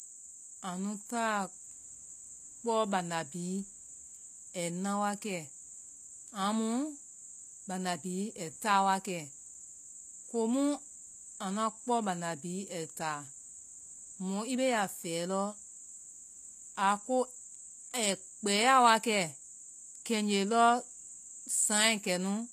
anu ta kpɔ banda bihi ai na wa kɛ. anmu banda bihi ai taa wa kɛ komu anua kpɔ banda bihi ai taa mɔ i beeya fɛɛ lɔ. aa koi, ai kpɛɛya kɛ, kɛngee lɔ sayɛ kɛnu